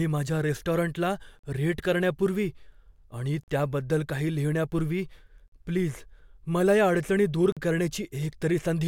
माझ्या रेस्टॉरंटला रेट करण्यापूर्वी आणि त्याबद्दल काही लिहिण्यापूर्वी प्लीज मला या अडचणी दूर करण्याची एक तरी संधी